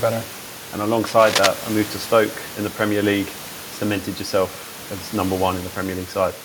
better. And alongside that, a move to Stoke in the Premier League cemented yourself as number one in the Premier League side.